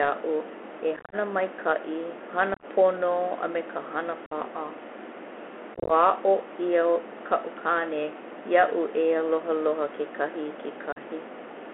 ia'u e hana maika'i, hana pono a me ka hana pa'a. Ua a'o 'ia ka'u kane ia'u e alohāloha ke kahi i ke kahi.